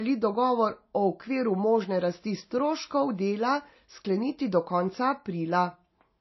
želi dogovor o okviru možne rasti stroškov dela skleniti do konca aprila.